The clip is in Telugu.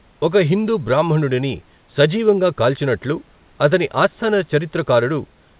ఒక హిందూ బ్రాహ్మణుడిని సజీవంగా కాల్చినట్లు అతని ఆస్థాన చరిత్రకారుడు